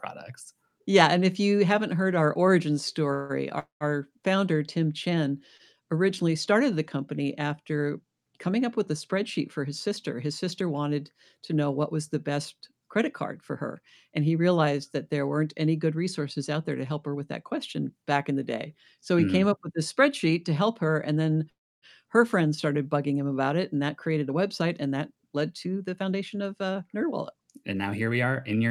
products. Yeah, and if you haven't heard our origin story, our founder Tim Chen originally started the company after coming up with a spreadsheet for his sister. His sister wanted to know what was the best credit card for her. And he realized that there weren't any good resources out there to help her with that question back in the day. So he mm. came up with the spreadsheet to help her. And then her friends started bugging him about it. And that created a website. And that led to the foundation of uh, NerdWallet and now here we are in your